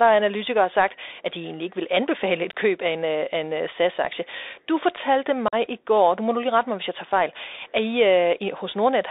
og analytikere har sagt, at de egentlig ikke vil anbefale et køb af en, øh, af en øh, SAS-aktie. Du fortalte mig i går, og du må du lige rette mig, hvis jeg tager fejl, at I, uh, I hos Nordnet